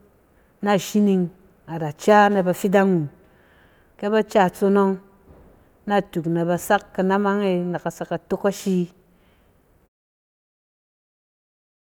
na shining ada can a bafidang wu. kɛ ba ca itson ↄng, natuk na ba sak kanamang e nɛ ka tsɛ ka tok ashi nↄng kada bɛ kɛ di nyɛs.